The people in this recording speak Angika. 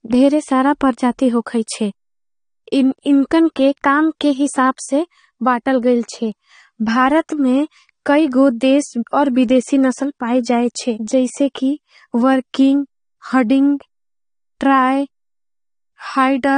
धेरे सारा परजाती होगाईच्छे इनकन के। काम के हिसापसे बातल गईलच्छे भारत में कई। गो देश और बिदेशी नसल पाईजाईच्छे जैसे की। वर्किंग, हडिंग, ट्राइ, हाइडल,